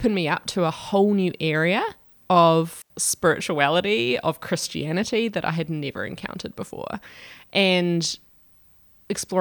me up to a whole new area of spirituality, of Christianity that I had never encountered before. And exploring